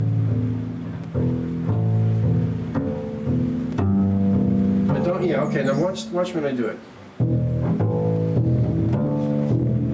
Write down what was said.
But don't yeah okay now watch watch when I do it.